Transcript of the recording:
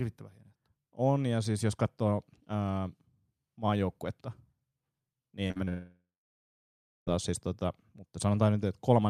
hirvittävä hieno. On, ja siis jos katsoo ää, maajoukkuetta, niin en mä nyt, Siis tota, mutta sanotaan nyt, että kolmannes